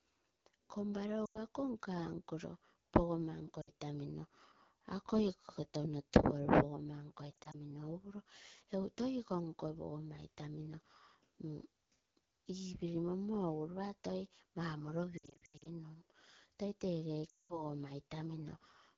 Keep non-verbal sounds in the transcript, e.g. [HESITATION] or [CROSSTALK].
akoi nkoma uncle pogoa nko itamiro upuroo egu toi ikonko [HESITATION] ipimomo egu ropa toi mau moroo pipi nun toi tege iko pogoa itamino